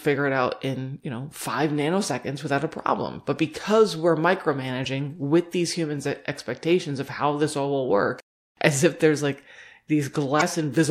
figure it out in, you know, five nanoseconds without a problem. But because we're micromanaging with these humans' expectations of how this all will work, as if there's like these glass invisible